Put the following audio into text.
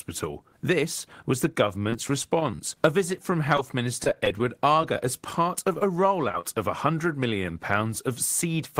hospital. This was the government's response. A visit from Health Minister Edward Argar as part of a rollout of £100 million of seed